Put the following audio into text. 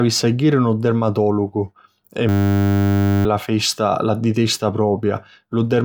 avissi a jiri a lu dermatòlugu. E' la festa la di testa propia. Lu